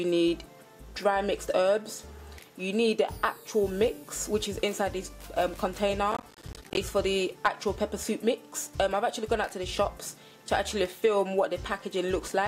need dry mixed herbs. You need the actual mix, which is inside this um, container. It's for the actual pepper soup mix. Um, I've actually gone out to the shops to actually film what the packaging looks like